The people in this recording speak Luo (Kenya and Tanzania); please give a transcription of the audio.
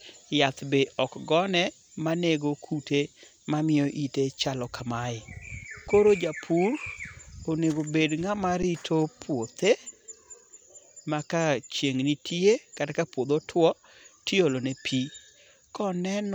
yath be ok gone manego kute mamiyo ite chalo kamae. Koro japur onego bed ng'at marito puothe ,ma ka chieng' nitie kata ka puodho tuwo, tiolone pi. Koneno